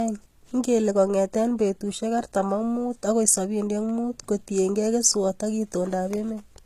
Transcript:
oeng'.Ingele kong'eten betusiek artam ak mut agoi sobini ak mut kotiengei keswot ok itondap emet.